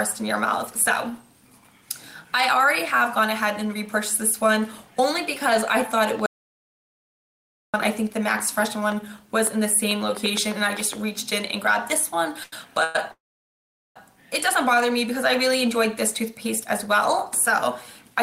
burst in your mouth. So I already have gone ahead and repurchased this one only because I thought it one. I think the Max Fresh one was in the same location and I just reached in and grabbed this one. But it doesn't bother me because I really enjoyed this toothpaste as well. So I